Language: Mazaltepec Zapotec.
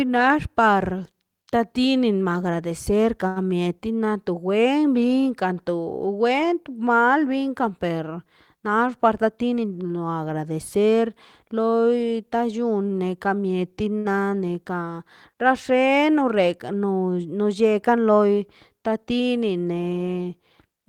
nax par tai tini agradecer par mieti na twe minka antu wen albinkan per nax tarta tini o agradecer loi ta llune na ta mieti na neka rashe na neka nu no llekan loi ta tinin ne